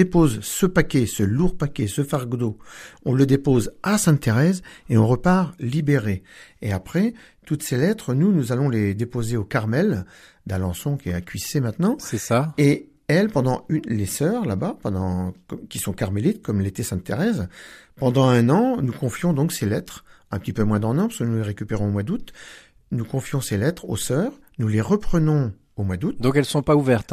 dépose ce paquet, ce lourd paquet, ce fardeau. On le dépose à Sainte-Thérèse et on repart libéré. Et après, toutes ces lettres, nous, nous allons les déposer au Carmel d'Alençon, qui est à Cuissé maintenant. C'est ça. Et elles, pendant une, les sœurs là-bas, pendant qui sont carmélites comme l'était Sainte Thérèse, pendant un an, nous confions donc ces lettres, un petit peu moins d'un an parce que nous les récupérons au mois d'août. Nous confions ces lettres aux sœurs, nous les reprenons au mois d'août. Donc elles sont pas ouvertes.